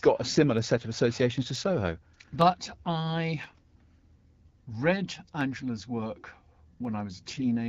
got a similar set of associations to Soho. But I read Angela's work when I was a teenager.